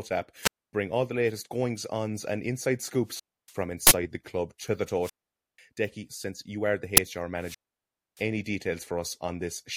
ToTap bring all the latest goings ons and inside scoops from inside the club to the Decky, since you are the HR any details for us on this